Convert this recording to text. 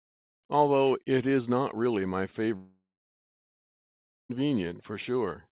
Although it is not really my favorite convenient for sure.